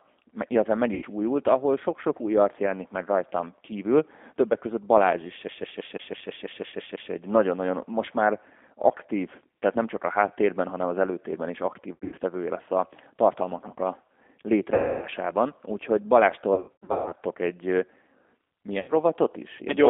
illetve meg újult, ahol sok-sok új arc jelenik meg rajtam kívül. Többek között Balázs is egy nagyon-nagyon most már aktív, tehát nem csak a háttérben, hanem az előtérben is aktív résztvevője lesz a tartalmaknak a létrehozásában. Úgyhogy Balástól majd várhattok egy milyen rovatot is? Ilyen egy